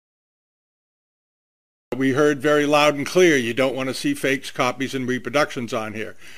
we heard very loud and clear, you don't want to see fakes, copies, and reproductions on here.